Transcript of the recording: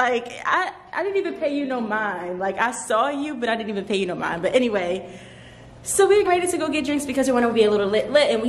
like I I didn't even pay you no mind. Like I saw you, but I didn't even pay you no mind. But anyway. So we we're ready to go get drinks because we want to be a little lit lit and we